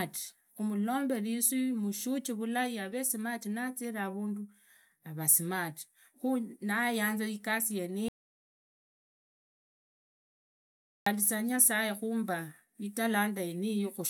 khumulombe visu iri khumusure vulai havee smart nazire havundu huvaa smart khu ndayanza igasi yeniyi sandiza nyasaye khuyamba italanta yeniyi